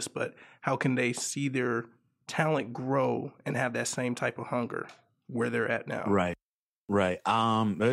But how can they see their talent grow and have that same type of hunger where they're at now? Right. Right. Um, this